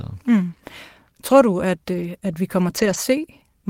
Mm. Tror du, at, øh, at vi kommer til at se